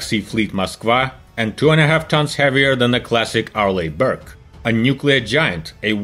Sea Fleet Moskva, and 2.5 tons heavier than the classic Arleigh Burke, a nuclear giant, a